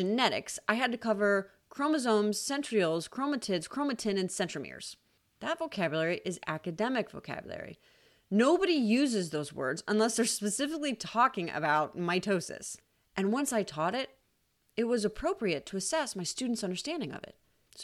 genetics, I had to cover chromosomes, centrioles, chromatids, chromatin, and centromeres. That vocabulary is academic vocabulary. Nobody uses those words unless they're specifically talking about mitosis. And once I taught it, it was appropriate to assess my students' understanding of it. So